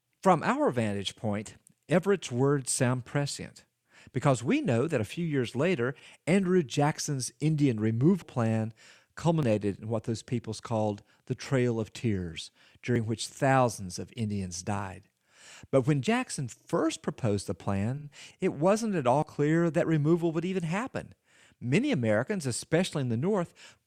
From our vantage point, Everett's words sound prescient because we know that a few years later, Andrew Jackson's Indian removal plan culminated in what those peoples called the Trail of Tears, during which thousands of Indians died. But when Jackson first proposed the plan, it wasn't at all clear that removal would even happen. Many Americans, especially in the North,